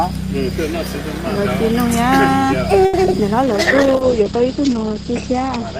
chín luôn nhá để nó lỡ cô giờ tôi tôi nó chi kia